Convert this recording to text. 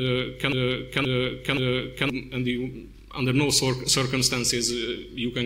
uh, and you under no circumstances uh, you can